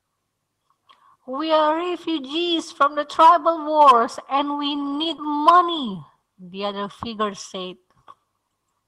"We're refugees from the tribal wars, and we need money," the other figure said.